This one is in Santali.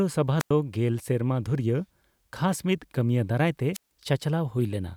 ᱯᱳᱣᱨᱚᱥᱚᱵᱷᱟ ᱫᱚ ᱜᱮᱞ ᱥᱮᱨᱢᱟ ᱫᱷᱩᱨᱤᱭᱟᱹ ᱠᱷᱟᱥ ᱢᱤᱫ ᱠᱟᱹᱢᱤᱭᱟᱹ ᱫᱟᱨᱟᱭ ᱛᱮ ᱪᱟᱪᱞᱟᱣ ᱦᱩᱭ ᱞᱮᱱᱟ ᱾